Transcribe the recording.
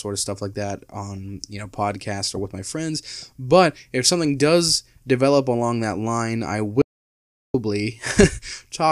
sort of stuff like that on, you know, podcasts or with my friends. But if something does develop along that line, I will probably talk